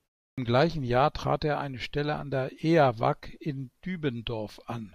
Im gleichen Jahr trat er eine Stelle an der Eawag in Dübendorf an.